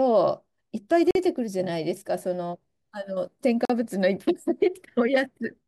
と、いっぱい出てくるじゃないですか、その、あの添加物のいっぱい入ったおやつ。